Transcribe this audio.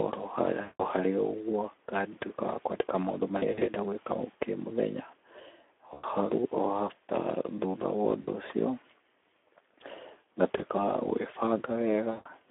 harĩ o ũguo ngatuĩka wa kwandĩka maũndũ marĩa ndĩrenda gwĩka o kĩmũthenya, hau, after thutha wa ũndũ ũcio ngatuĩka wa gwĩbanga wega